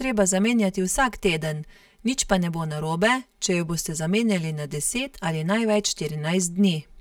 treba zamenjati vsak teden, nič pa ne bo narobe, če jo boste zamenjali na deset ali največ štirinajst dni.